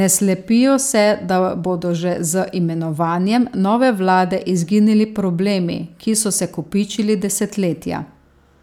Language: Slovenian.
slepijo se, da bodo že z imenovanjem nove vlade izginili problemi, ki so se kopičili desetletja.